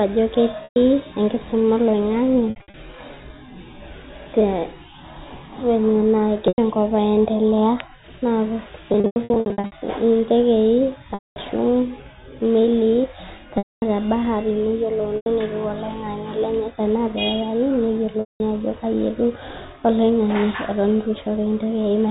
ajo ketii enkisuma oloing'ang'e, venye nagira enkop aendelea. Na tenepuo ntekei, arashu imelii, te bahari ,neyiolouni enetiu oloing'ang'e lenye. Enaa te AIU, neyiolouni ajo kaja etiu oloing'ang'e eton eitu shori ntekei